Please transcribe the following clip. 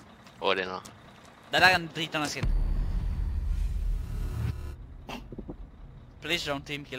Oh, dit nou. Daar gaan drie tonners in. Please don't team kill